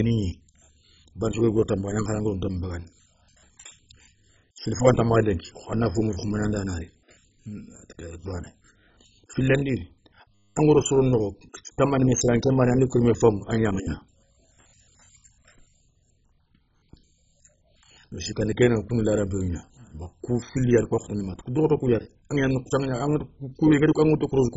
gni, bané sou gadi godon tami bagandi ankhana ngodo tami bagandi. Séli fo gantamakha lenki a na fo mourou khoubané anda na ri, bané filandi anga ro soro nokho ta mané mé séré andiga kori mé famounou agna magna. yo sikandi ké kouna lada npéyou gna, kou fili ada kouya khotondi makha, a ti dourkhoto kouya dé angagna nokhou sou angana dou korossi